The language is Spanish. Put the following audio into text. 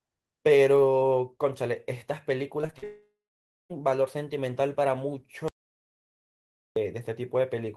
pero, cónchale, estas películas tienen valor sentimental para muchos de- de este tipo de